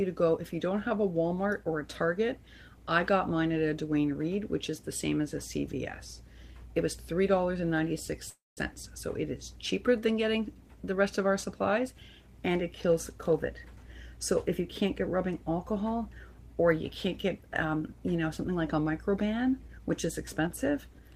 you to go, if you don't have a Walmart or a Target, I got mine at a Duane Reade, which is the same as a CVS. It was $3.96. So it is cheaper than getting the rest of our supplies and it kills COVID. So if you can't get rubbing alcohol or you can't get, um, you know, something like a microban, which is expensive,